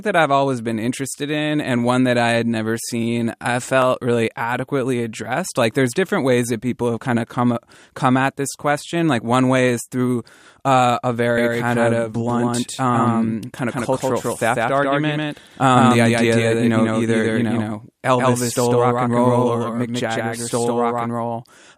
that I've always been interested in and one that I had never seen I felt really adequately addressed like there's different ways that people have kind of come come at this question like one way is through uh, a very kind of blunt um, kind of cultural theft argument um, the idea that you know either you know Elvis stole rock and roll or Mick Jagger stole rock and roll,